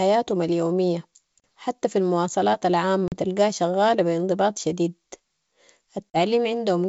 حياتهم اليومية، حتى في المواصلات العامة تلقاها شغالة بانضباط شديد، التعليم عندهم